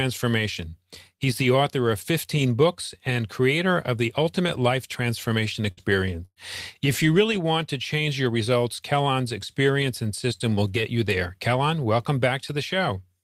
transformation. He's the author of 15 books and creator of the Ultimate Life Transformation Experience. If you really want to change your results, Kellan's experience and system will get you there. Kellan, welcome back to the show.